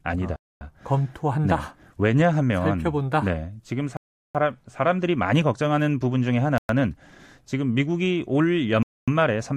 아니다. 어, 검토한다. 네. 왜냐하면 살펴본다. 네. 지금 사람 사람들이 많이 걱정하는 부분 중에 하나는 지금 미국이 올 연말에